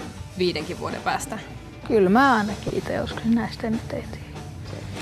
viidenkin vuoden päästä? Kyllä mä ainakin itse joskus näistä nyt tehtiin.